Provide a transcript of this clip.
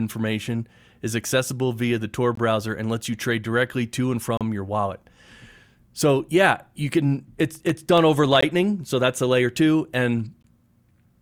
information, is accessible via the Tor browser, and lets you trade directly to and from your wallet. So yeah, you can. It's it's done over Lightning, so that's a layer two, and